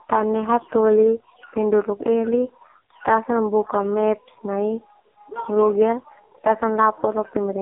atane hatoli penduduk eli, ta sono buka Maps nai Google, tah sono lapor lo pemerintah